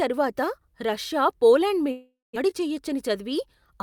తరువాత Russia Poland చేయొచ్చని చదివి